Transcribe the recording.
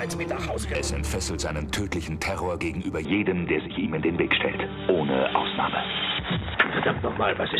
eins mit nach Hause genommen. Es entfesselt seinen tödlichen Terror gegenüber jedem, der sich ihm in den Weg stellt. Ohne Ausnahme. Verdammt nochmal, was